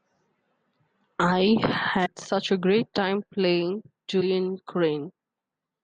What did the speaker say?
I had such a great time playing Julian Crane.